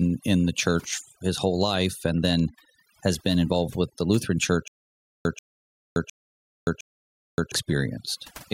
in the church his whole life, and then has been involved with the Lutheran Church experienced